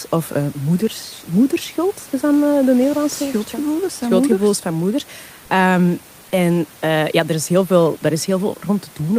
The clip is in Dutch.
of uh, moeders, moederschuld, is dan de Nederlandse Schuldgevoelens van Schuldgevoelens van moeder. Ehm, en ja, er is, heel veel, er is heel veel rond te doen,